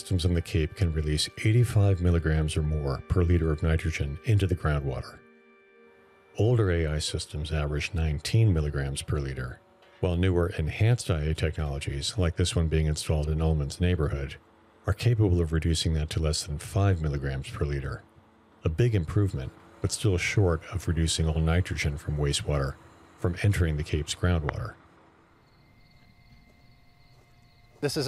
systems in the Cape can release 85 milligrams or more per liter of nitrogen into the groundwater. Older IA systems average 19 milligrams per liter, while newer enhanced IA technologies, like this one being installed in Ullman's neighborhood, are capable of reducing that to less than 5 milligrams per liter. A big improvement, but still short of reducing all nitrogen from wastewater from entering the Cape's groundwater. This is